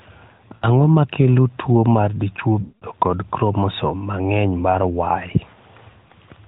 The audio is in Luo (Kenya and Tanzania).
Ang'o makelo tuwo ma dichwo kod kromosom mang'eny mar Y?